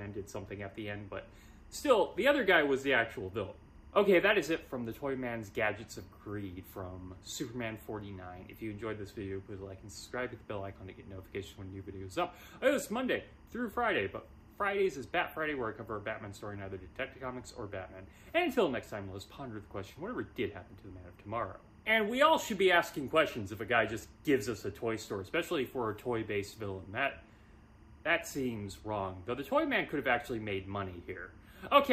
did something at the end, but still, the other guy was the actual villain. Okay, that is it from the Toyman's Gadgets of Greed from Superman 49. If you enjoyed this video, please like and subscribe, hit the bell icon to get notifications when new videos up. I it's Monday through Friday, but Fridays is Bat Friday, where I cover a Batman story in either Detective Comics or Batman. And until next time, let's ponder the question whatever did happen to the man of tomorrow? And we all should be asking questions if a guy just gives us a toy store, especially for a toy based villain. That, that seems wrong, though the Toy Man could have actually made money here. Okay,